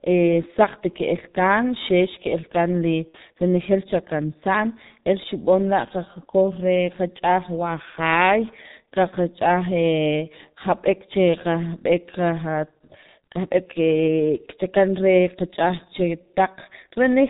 saq´t keel kaan xe'ex keel kaan li nejeel chakansaan el xib'oon la qaqa koj re kachaj wajaay qa qachaaj jab'eek che che kajb'eek kaj aj kajb'eek kichakan re ka ch'aaj jab'eek chetaq renejeel